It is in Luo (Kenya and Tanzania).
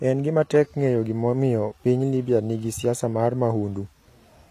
En gima tek ng'eyo gimomiyo piny Libya nigi siasa mar mahundu.